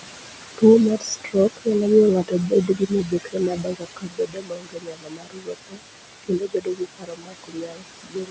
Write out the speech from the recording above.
Tuwo mar strok nyalo miyo ng'ato obed gi midekre madongo kaka bedo maonge nyalo mar wuotho, kendo bedo gi paro maok nyal geng'o